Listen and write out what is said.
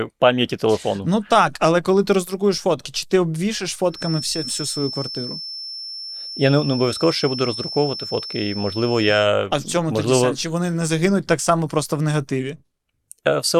пам'яті телефону. Ну так, але коли ти роздрукуєш фотки, чи ти обвішиш фотками всю, всю свою квартиру? Я не, не обов'язково ще буду роздруковувати фотки, і можливо, я. А в цьому можливо... тоді Чи вони не загинуть так само просто в негативі? Е, все